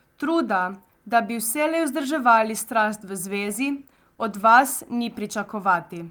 Truda, da bi vselej vzdrževali strast v zvezi, od vas ni pričakovati.